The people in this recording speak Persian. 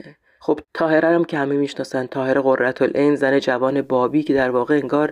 خب تاهره هم که همه میشناسن تاهره قررت این زن جوان بابی که در واقع انگار